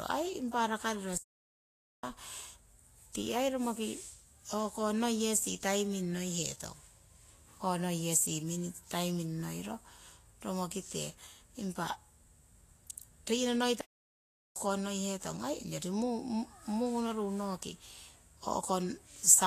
rakariro impa tii aii romoki noiyesi timing noihetong ho noi minute timing noiro romokite impa ri'nono noitakori. o'konoi hetong aii ongyori mungonoru roki ho kupuri